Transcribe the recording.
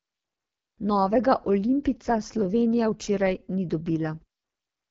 Novega olimpijca Slovenija včeraj ni dobila.